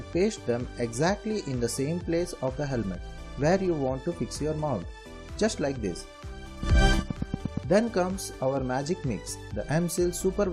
paste them exactly in the same place of the helmet where you want to fix your mount, just like this. Then comes our magic mix, the M-Seal Super